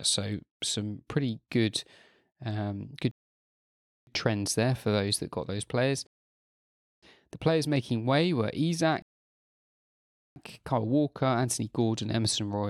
So some pretty good um, good trends there for those that got those players. The players making way were Isaac, Kyle Walker, Anthony Gordon, Emerson